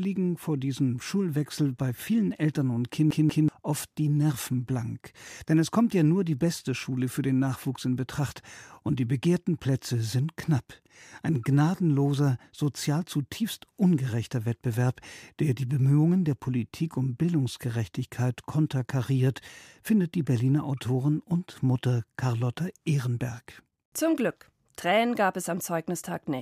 liegen vor diesem Schulwechsel bei vielen Eltern und Kindern oft die Nerven blank. Denn es kommt ja nur die beste Schule für den Nachwuchs in Betracht und die begehrten Plätze sind knapp. Ein gnadenloser, sozial zutiefst ungerechter Wettbewerb, der die Bemühungen der Politik um Bildungsgerechtigkeit konterkariert, findet die Berliner Autorin und Mutter Carlotta Ehrenberg. Zum Glück. Tränen gab es am Zeugnistag